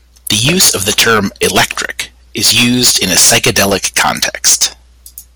The use of the term "electric" is used in a psychedelic context.